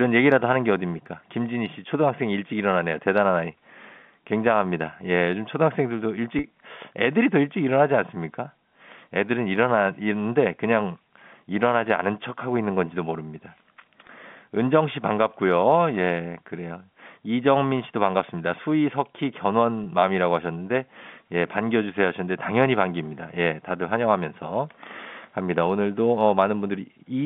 이런 얘기라도 하는 게 어딥니까? 김진희 씨 초등학생 일찍 일어나네요. 대단한 아이. 굉장합니다. 예, 요즘 초등학생들도 일찍 애들이 더 일찍 일어나지 않습니까? 애들은 일어나 있는데 그냥 일어나지 않은 척 하고 있는 건지도 모릅니다. 은정 씨 반갑고요. 예, 그래요. 이정민 씨도 반갑습니다. 수희, 석희, 견원 맘이라고 하셨는데, 예, 반겨주세요 하셨는데, 당연히 반깁니다. 예, 다들 환영하면서. 합니다. 오늘도 어, 많은 분들이